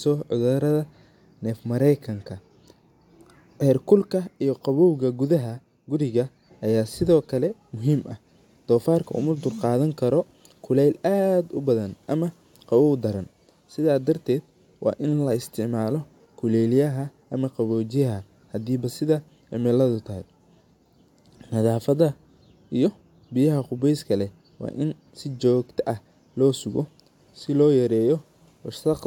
cudurada nefmarenka iyo herkulka ee qabowga guriga ee sidiokale dofarku umadulqani karo kulelka aad ubadhan amah qabobada, sidha darded waa ini loo istacmalo kulelaha ama qabojiyah, hadi Bo sidha cimilada tahay markay kulelada tahay sii jogto ah si loyareyo wasaqda